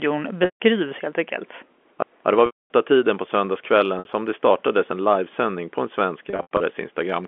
beskrivs helt enkelt. Ja, det var åtta tiden på söndagskvällen som det startades en livesändning på en svensk rappares Instagramkonto.